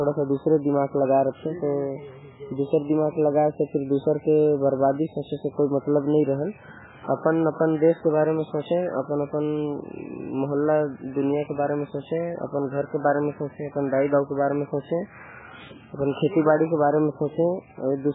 अपन देश के बारे मे सोचे अपन घर के बारे म